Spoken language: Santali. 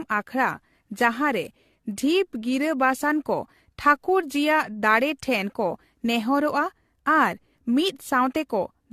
ᱟᱠᱷᱲᱟ ᱡᱟᱦᱟᱸᱨᱮ ᱰᱷᱤᱯ ᱜᱤᱨᱟᱹᱵᱟᱥᱟᱱ ᱠᱚ ᱴᱷᱟᱠᱩᱨᱡᱤᱭᱟᱜ ᱫᱟᱲᱮ ᱴᱷᱮᱱ ᱠᱚ ᱱᱮᱦᱚᱨᱜᱼᱟ ᱟᱨ ᱢᱤᱫ ᱥᱟᱣᱛᱮ ᱠᱚ